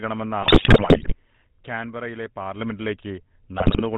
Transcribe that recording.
നൽകണമെന്ന ആവശ്യവുമായി കാൻബറയിലെ പാർലമെന്റിലേക്ക് നടന്നുകൊണ്ടും